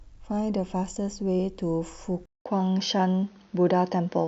Find The fastest Way to Fo Guang Shan Buddha Temple